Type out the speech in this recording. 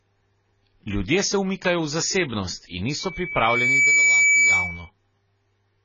Ljudje se umikajo v zasebnost in niso pripravljeni delovati javno.